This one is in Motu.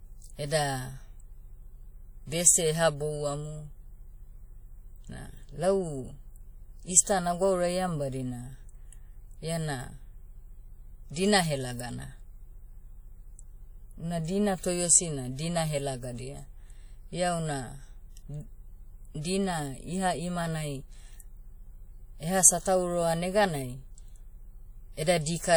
eda, bese eha bouamu, na lau, easter nagwauraiam badina, iana, dina helagana. Una dina toiosi na dina helagadia. Ia una, dina iha imanai, eha satauroa neganai, eda dika